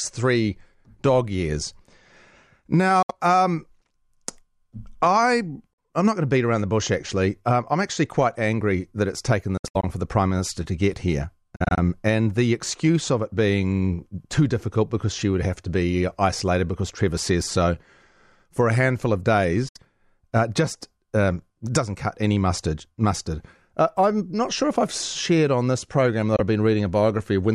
dog years. Now, um, I I'm not going to beat around the bush. Actually, um, I'm actually quite angry that it's taken this long for the prime minister to get here. Um, and the excuse of it being too difficult because she would have to be isolated because Trevor says so for a handful of days uh, just um, doesn't cut any mustard. Mustard. Uh, I'm not sure if I've shared on this program that I've been reading a biography of